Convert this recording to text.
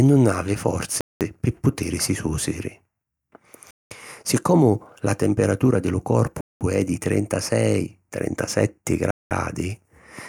nun havi forzi pi putìrisi sùsiri. Siccomu la temperatura di lu corpu è di trentasei - trentasetti gradi,